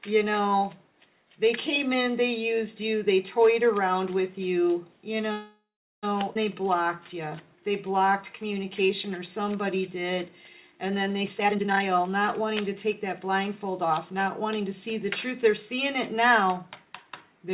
You know, they came in, they used you, they toyed around with you, you know, they blocked you. They blocked communication or somebody did and then they sat in denial, not wanting to take that blindfold off, not wanting to see the truth. They're seeing it now. They're